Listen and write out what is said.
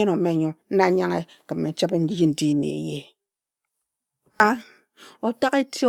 nyen o me nyo na ayimi khin me nchibhe nji ndi na eye. A otak eti